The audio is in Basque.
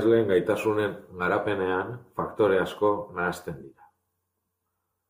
Ikasleen gaitasunen garapenean faktore asko nahasten dira.